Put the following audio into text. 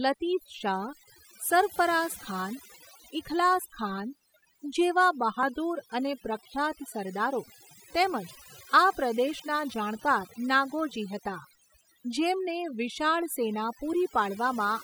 લતીફશાહ, સરફરાઝખાન, ઇખલાસખાન જેવા બહાદુર અને પ્રખ્યાત સરદારો તેમજ આ પ્રદેશના જાણકાર નાગોજી હતા, જેમને વિશાળ સેના પૂરી પાડવામાં